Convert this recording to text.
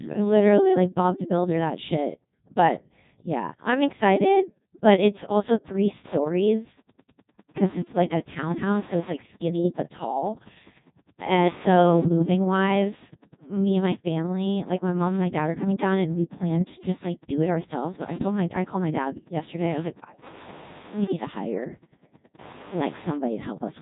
measure. Literally like Bob the Builder that shit. But yeah, I'm excited but it's also three stories because it's like a townhouse, so it's like skinny but tall. Uh, so moving wise, me and my family, like my mom and my dad are coming down, and we plan to just like do it ourselves. But I told my I called my dad yesterday. I was like, we need to hire like somebody to help us